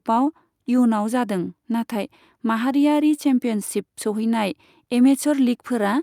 इयुनाव जादों, नाथाय माहारियारि चेम्पियनशिपसिम सौहैनाय एमेचर लीगफोरा